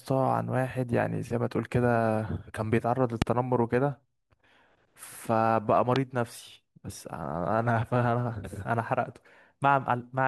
اسطى عن واحد يعني زي ما تقول كده كان بيتعرض للتنمر وكده فبقى مريض نفسي بس انا انا انا, أنا حرقته ما عم- ما